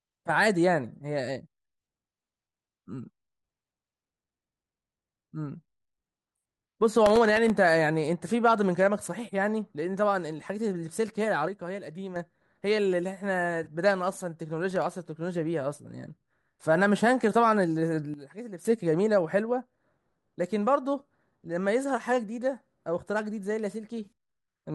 فعادي يعني هي ايه بص هو عموما يعني انت يعني انت في بعض من كلامك صحيح يعني لان طبعا الحاجات اللي في سلك هي العريقه هي القديمه هي اللي اللي احنا بدانا اصلا التكنولوجيا وعصر التكنولوجيا بيها اصلا يعني فانا مش هنكر طبعا ال- ال- الحاجات اللي في سلك جميله وحلوه لكن برضه لما يظهر حاجه جديده او اختراع جديد زي اللاسلكي